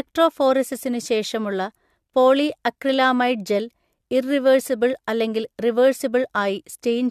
ഇലക്ട്രോഫോറെസിസിനു ശേഷമുള്ള polyacrylamide gel irreversible അല്ലെങ്കിൽ reversible ആയി സ്റ്റൈയിൻ